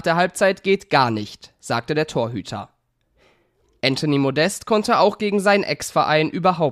der Halbzeit geht gar nicht, sagte der Torhüter. Anthony Modest konnte auch gegen seinen Ex-Verein überhaupt